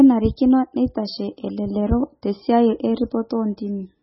kenarikino neitashe elelero tesiai erripoto oontimi